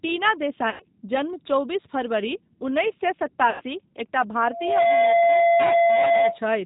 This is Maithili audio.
टिना देसाइ, जन्म चौबिस फरवरी उन्नैस सए सत्तासी, एकटा भारतीय अभिनेत्री आ मॉडल छथि।